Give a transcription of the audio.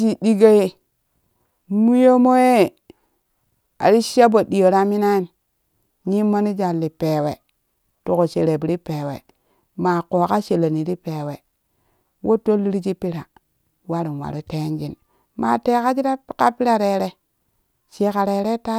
shi ɗikoi mayo mo ye a ti sha po ɗiyo ta minaim nyimononi jwal ti pewe ti ku sheseh ti pewe ma ƙoƙa shereb mi ti pewe wa tollirji pira waru wari teenjin ma teekaji ka pira tere shi yiƙa terei taa